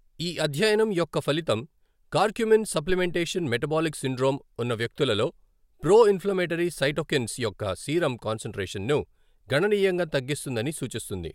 ఈ అధ్యయనం యొక్క ఫలితం కర్కుమిన్ సప్లిమెంటేషన్ మెటబాలిక్ సిండ్రోమ్ ఉన్న వ్యక్తులలో ప్రో ఇన్ఫ్లమేటరీ సైటోకిన్స్ యొక్క సీరం కాన్సంట్రేషన్ను గణనీయంగా తగ్గిస్తుందని సూచిస్తుంది.